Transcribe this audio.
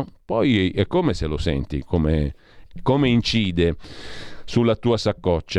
poi è come se lo senti, come, come incide sulla tua saccoccia.